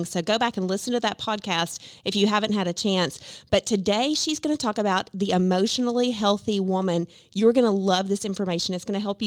So go back and listen to that podcast if you haven't had a chance. But today she's going to talk about the emotion emotionally healthy woman. You're going to love this information. It's going to help